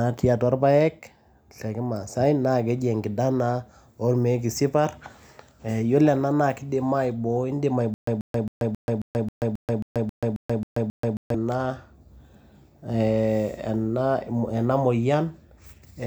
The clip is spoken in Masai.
natii atua irpayek te kimaasay naa keji enkidanaa ormeek isiparr ee yiolo ena naa kidim aiboo indim aibooi ena ee ena moyian